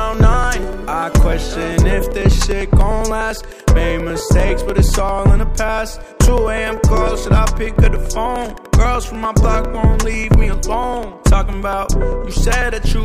round nine I question if this shit gon' last Made mistakes, but it's all in the past 2 a.m. calls, should I pick up the phone? Girls from my block won't leave me alone Talking about, you said that you